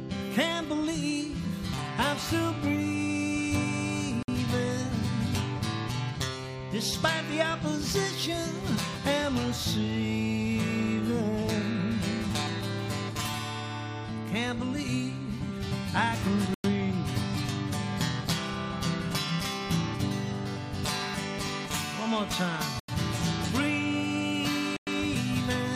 Can't believe I'm still breathing. Despite the opposition, I'm receiving. Can't believe I can breathe. more time. Breathing.